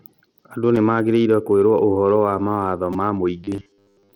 Andũ nĩmagĩrĩirwo kwĩrũo ũhoro wa mawatho ma mũingĩ